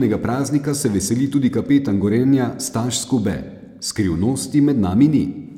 praznika se veseli tudi kapetan Gorenja Staš Skube: "Skrivnosti med nami ni.